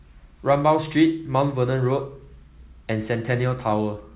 Rambau Street Mount Vernon Road and Centennial Tower